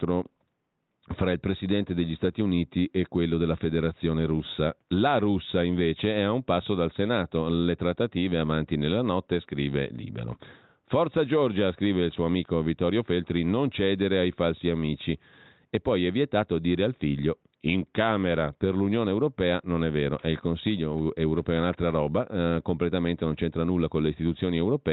fra il presidente degli Stati Uniti e quello della Federazione russa. La russa invece è a un passo dal Senato, le trattative avanti nella notte, scrive Libero. Forza Giorgia, scrive il suo amico Vittorio Feltri, non cedere ai falsi amici. E poi è vietato dire al figlio in Camera per l'Unione Europea non è vero, è il Consiglio Europeo, è un'altra roba, eh, completamente non c'entra nulla con le istituzioni europee,